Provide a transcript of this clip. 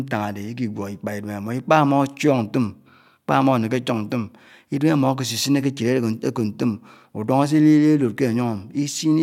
ntáng ádè ikigwó Ikpá idèm ámó ikpà ámò àchòng ntòm ikpà ámò ákèné achóng ntón, idèm ámò áké sisinè kè échid ádé ntókò ntòm, udòngò si didi álod ké ényòng, isine,